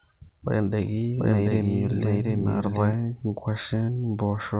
ore daikin nairemi oleng na ilpaek, nkuashen, mboosho